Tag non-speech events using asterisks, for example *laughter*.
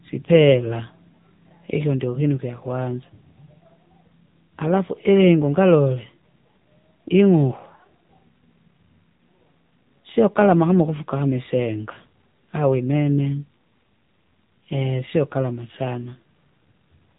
sipela, ikyo ndio ikinu kyakwanza. Alafu ilingi ungalole, ing'uku, sio kala mahamu ukufu kamisenga, awimene, *hesitation* sio kalama sana,